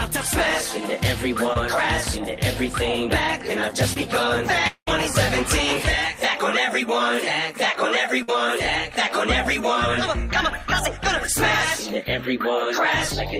about to smash into everyone, crash into everything. Back, and I've just begun. Back 2017. Back, back on everyone. Back, back on everyone. Back, back on everyone. Come on, come on, kamikaze, gonna smash into everyone. Crash like an